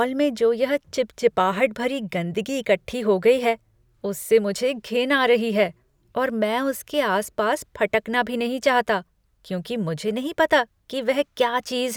में जो यह चिपचिपाहट भरी गंदगी इकट्ठी हो गई है उससे मुझे घिन आ रही है और मैं उसके आस पास फटकना भी नहीं चाहता क्योंकि मुझे नहीं पता कि वह क्या चीज